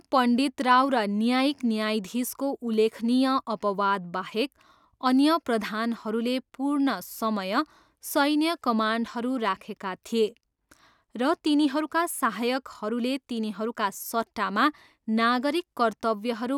पण्डितराव र न्यायिक न्यायाधीशको उल्लेखनीय अपवादबाहेक, अन्य प्रधानहरूले पूर्ण समय सैन्य कमान्डहरू राखेका थिए र तिनीहरूका सहायकहरूले तिनीहरूका सट्टामा नागरिक कर्तव्यहरू